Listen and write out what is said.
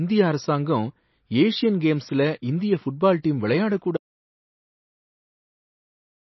இந்திய அரசாங்கம் ஏஷியன் கேம்ஸ்ல இந்திய ஃபுட்பால் டீம் விளையாடக் கூடாதுன்னு முடியல.